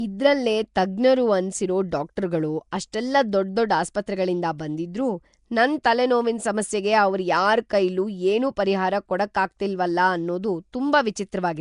ಇದ್ರಲ್ಲೇ ತಜ್ಞರು ಅನ್ಸಿರೋ ಡಾಕ್ಟರ್ಗಳು ಅಷ್ಟೆಲ್ಲ ದೊಡ್ದೊಡ್‌ ಆಸ್ಪತ್ರೆಗಳಿಂದ ಬಂದಿದ್ರೂ ನನ್ ತಲೆನೋವಿನ್ ಸಮಸ್ಯೆಗೆ ‌ಅವ್ರ್‌ ಯಾರ್‌ ಕೈಲೂ ಏನೂ ಪರಿಹಾರ ಕೊಡಕ್ಕಾಗ್ತಿಲ್ವಲ ಅನ್ನೋದು ತುಂಬಾ ವಿಚಿತ್ರವಾಗಿದೆ!